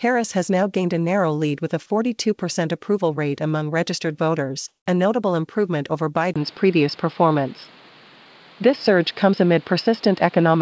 Harris has now gained a narrow lead with a 42% approval rate among registered voters, a notable improvement over Biden's previous performance. This surge comes amid persistent economic